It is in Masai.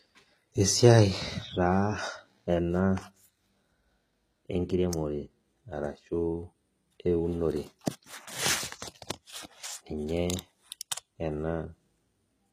Esiai taa ena enkiremore ashu eunore ninye ena